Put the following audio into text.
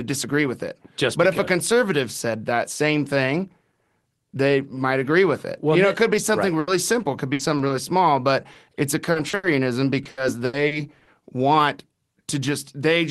disagree with it. Just but because. if a conservative said that same thing, they might agree with it. Well, you know, it could be something right. really simple, could be something really small, but it's a contrarianism because they want to just they